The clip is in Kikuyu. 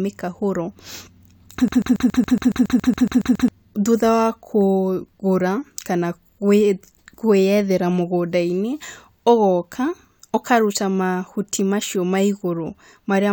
mĩkahũro thutha wa kũgũra, kana gwĩyethera mũgũnda-inĩ, ũgoka, ũkaruta mahuti macio ma igũrũ marĩa